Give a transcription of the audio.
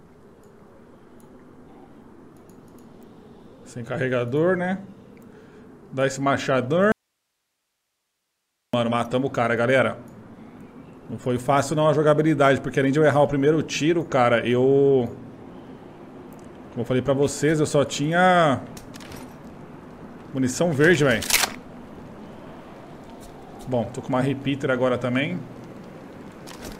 Sem carregador, né? Dá esse machadone. mano. Matamos o cara, galera. Não foi fácil não a jogabilidade, porque além de eu errar o primeiro tiro, cara, eu... Como eu falei pra vocês, eu só tinha... Munição verde, velho. Bom, tô com uma repeater agora também.